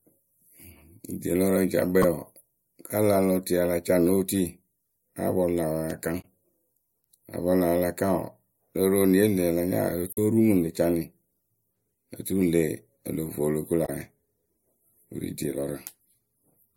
Dialɔrǝ ja kpɛɛ wǝ ka la lɔ tie a la ca no otui a pɔrʊ lä wɛ a kaŋ a pɔrʊ lä la wɛ a la kaŋ wǝ wɨ lo ro eniyǝ we ŋlë a la nya otu o ru mɨ ŋwɨ rɨ canɩ otu ŋlë o lo vo o lo kuŋ lä wɛ wɨ ri dielɔrǝ.